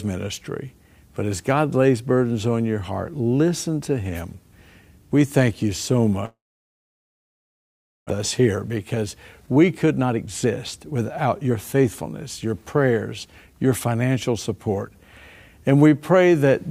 ministry, but as God lays burdens on your heart, listen to Him we thank you so much us here because we could not exist without your faithfulness, your prayers, your financial support. And we pray that